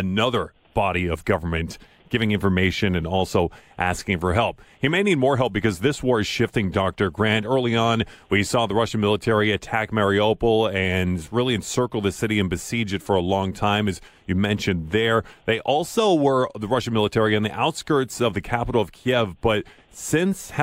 another body of government giving information and also asking for help. He may need more help because this war is shifting, Dr. Grant. Early on, we saw the Russian military attack Mariupol and really encircle the city and besiege it for a long time, as you mentioned there. They also were, the Russian military, on the outskirts of the capital of Kiev, but since have